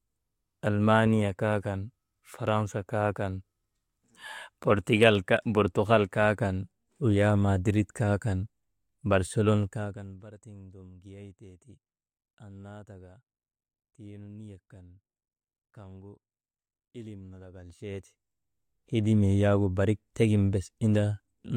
almaaniya kaa kan, faransa kaa kan, «hesitation» burtukal kaa kan, wujaa madrit kaa kan barsalon kaa kan, bar tiŋ dum giyaytee ti, annaa taka tiŋ niyek kan kaŋgu ilim nadakalchaa ti, hedimee yagu barik tegin bes inda